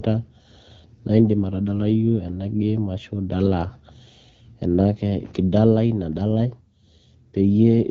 naa indim atadalayu ena game ashu idala enake kidalai nadalae peyie